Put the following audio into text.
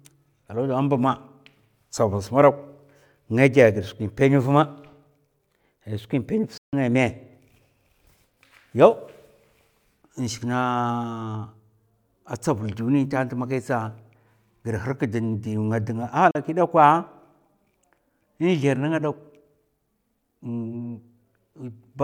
kalaw da am'mba ma tsavul smadok nga dɓghèd skwin pèn vma, ay skwin pèn vsa nènga mè? yaw in shik na a tsavul duni ntan ta ma kai tsa ghid harkad ndi nga dnga a halaki da kwa in zlèr nga dok